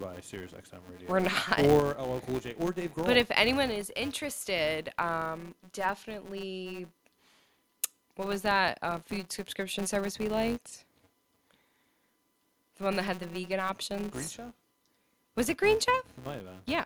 by Sirius XM Radio. We're not. Or LL Cool J or Dave Grohl. But if anyone is interested, um, definitely. What was that uh, food subscription service we liked? The one that had the vegan options. Green Chef. Was it Green Chef? It might have been. Yeah,